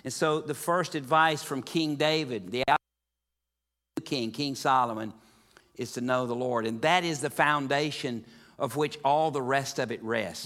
And so, the first advice from King David, the king, King Solomon, is to know the Lord. And that is the foundation of which all the rest of it rests